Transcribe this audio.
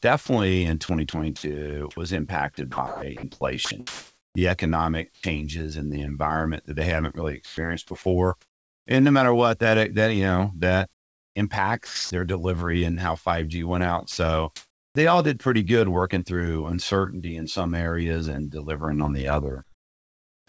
definitely in 2022 was impacted by inflation, the economic changes in the environment that they haven't really experienced before. And no matter what, that uh, that you know that impacts their delivery and how 5G went out. So they all did pretty good working through uncertainty in some areas and delivering on the other.